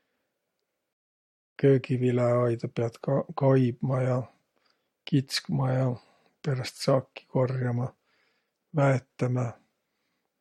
köögiviläaida piät ka-, kaibma ja kitskma ja peräst saaki korjama, väetämä.